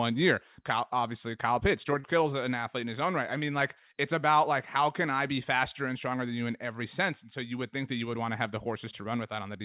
one year, Kyle, obviously Kyle Pitts, George Kittle's an athlete in his own right. I mean, like it's about like how can I be faster and stronger than you in every sense? And so you would think that you would want to have the horses to run with that on the